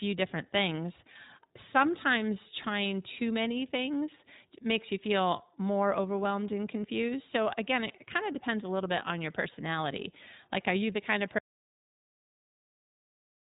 few different things sometimes trying too many things makes you feel more overwhelmed and confused. So, again, it kind of depends a little bit on your personality. Like, are you the kind of